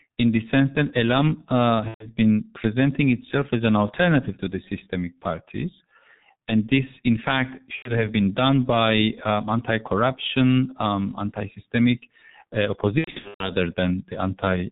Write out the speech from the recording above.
in the sense that Elam uh, been presenting itself as an alternative to the systemic parties. And this, in fact, should been done by um, anti corruption, um, anti systemic uh, opposition rather than the anti